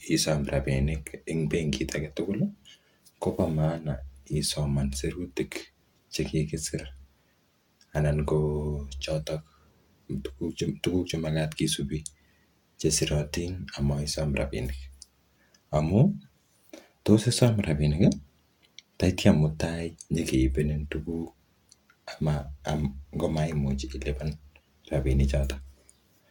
isom rabinik eng benkit age tugul, kobo maana isoman sirutik che kikisir. Anan ko chotok tuguk che tuguk che magat kisubi che sirotin amaisom rabinik. Amu, tos isom rabinik, tatya mutai nyikeipenin tuguk ama ngomaimuch ilipan rabinik chotok.